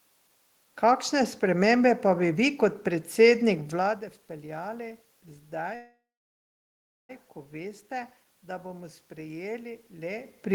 Kakšne spremembe pa bi vi kot predsednik vlade vpeljali, zdaj ko veste, da bomo sprejeli le